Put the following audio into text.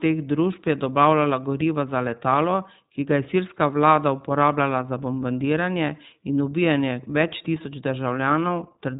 teh družb je dobavljala gorivo za letalo, ki ga je sirska vlada uporabljala za bombardiranje in ubijanje več tisoč državljanov,